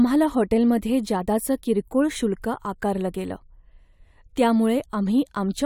आम्हाला हॉटेलमध्ये जादाचं किरकोळ शुल्क आकारलं गेलं, त्यामुळे आम्ही आमच्या